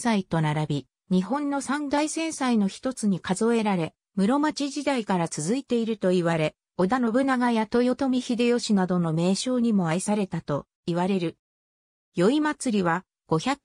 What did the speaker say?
祭と並び、日本の三大戦祭の一つに数えられ、室町時代から続いていると言われ、織田信長や豊臣秀吉などの名称にも愛されたと言われる。宵祭りは、500